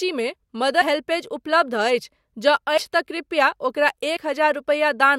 mother HelpAge उपलब्ध अछि, जँ अछि तँ कृपया ओकरा एक हजार रूपैआ दान